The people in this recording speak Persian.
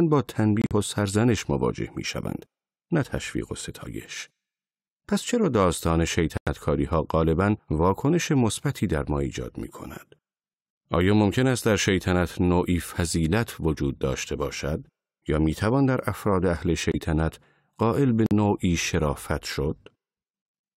با تنبیه و سرزنش مواجه میشوند نه تشویق و ستایش پس چرا داستان کاری ها غالبا واکنش مثبتی در ما ایجاد می کند؟ آیا ممکن است در شیطنت نوعی فضیلت وجود داشته باشد یا می توان در افراد اهل شیطنت قائل به نوعی شرافت شد؟